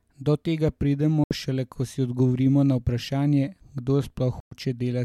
Do tega pridemo, šele ko si odgovorimo na vprašanje, kdo sploh hoče delati